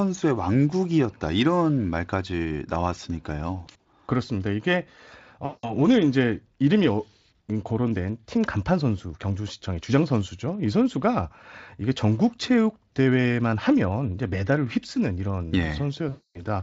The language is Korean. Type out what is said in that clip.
선수의 왕국이었다 이런 말까지 나왔으니까요. 그렇습니다. 이게 오늘 이제 이름이 어, 거론된 팀 간판 선수 경주시청의 주장 선수죠. 이 선수가 이게 전국 체육 대회만 하면 이제 메달을 휩쓰는 이런 예. 선수였습니다.